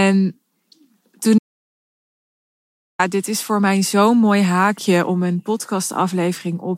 En toen ja, dit is voor mij zo'n mooi haakje om een podcastaflevering op